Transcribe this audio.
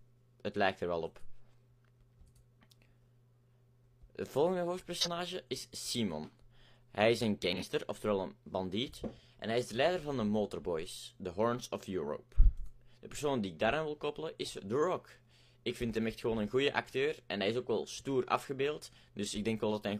het lijkt er wel op. Het volgende hoofdpersonage is Simon. Hij is een gangster, oftewel een bandiet, en hij is de leider van de Motorboys, de Horns of Europe. De persoon die ik daaraan wil koppelen is The Rock. Ik vind hem echt gewoon een goede acteur en hij is ook wel stoer afgebeeld, dus ik denk wel dat hij een